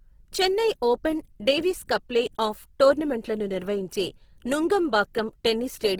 Chennai Open, Davis Cup play off టోర్నమెంట్లను నిర్వహించే Nungambakkam tennis stadium